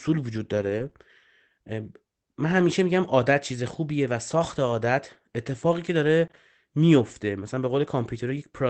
اصول وجود داره من همیشه میگم عادت چیز خوبیه و ساخت عادت اتفاقی که داره میفته مثلا به قول کامپیوتر یک